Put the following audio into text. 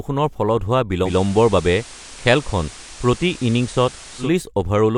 বৰষুণৰ ফলত হোৱা বিলম্বৰ বাবে খেলখন প্ৰতি ইনিংছত ৪০ অভাৰলৈ